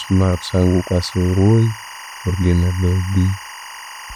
nezikumara kusanga okwasirwe oburwaire.